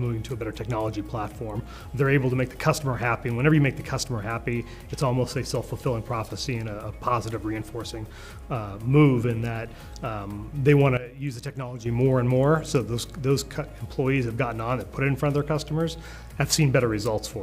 moving to a better technology platform. They're able to make the customer happy, and whenever you make the customer happy, it's almost a self-fulfilling prophecy and a, a positive reinforcing uh, move in that um, they want to use the technology more and more, so those, those employees have gotten on that put it in front of their customers have seen better results for